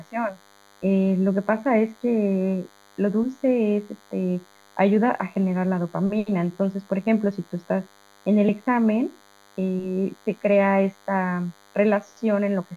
explicación. Eh, lo que pasa es que lo dulce es, este, ayuda a generar la dopamina. Entonces, por ejemplo, si tú estás en el examen, eh, se crea esta relación en lo que